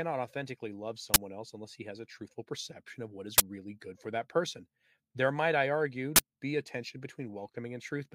cannot authentically love someone else unless he has a truthful perception of what is really good for that person. There might, I argued, be a tension between welcoming and truth, but